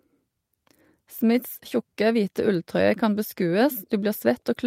Smiths tjukke, hvite ulltrøye kan beskues, du blir svett og